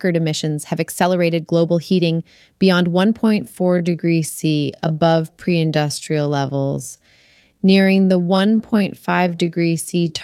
emissions have accelerated global heating beyond 1.4 degrees C above pre industrial levels, nearing the 1.5 degrees C